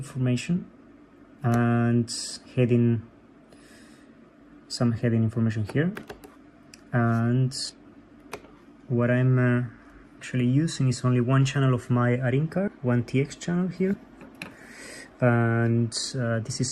information and heading some heading information here and what I'm uh, actually using is only one channel of my ARINC card, one TX channel here and uh, this is